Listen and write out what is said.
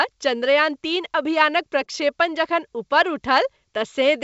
चन्द्रयान तीन अभियानक प्रक्षेपण जखन उपर उठल तँ से